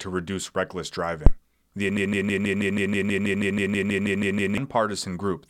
to reduce reckless driving. The nonpartisan group